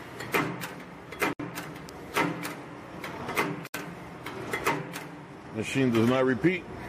machine does not repeat.